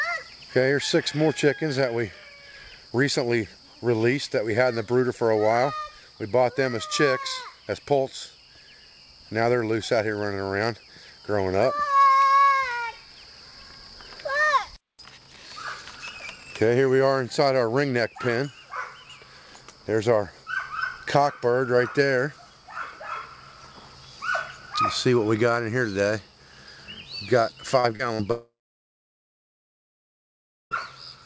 Okay, here's six more chickens that we recently released that we had in the brooder for a while. We bought them as chicks, as poults. Now they're loose out here running around, growing up. Okay, here we are inside our ringneck pen. There's our cockbird right there. Let's see what we got in here today. We've got five gallon